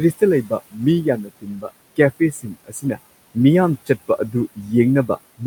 ꯄꯦꯔꯤꯁꯇ ꯂꯩꯕ ꯃꯤ ꯌꯥꯝꯅ ꯇꯤꯟꯕ ꯀꯦꯐꯦꯁꯤꯡ ꯑꯁꯤꯅ ꯃꯤꯌꯥꯝ ꯆꯠꯄ ꯑꯗꯨ ꯌꯦꯡꯅꯕ